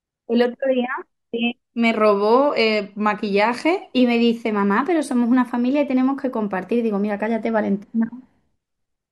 El otro día sí, me robó eh, maquillaje y me dice, mamá, pero somos una familia y tenemos que compartir. Digo, mira, cállate, Valentina.